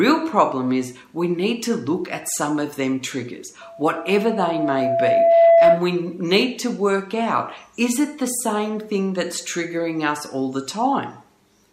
real problem is we need to look at some of them triggers, whatever they may be. And we need to work out is it the same thing that's triggering us all the time?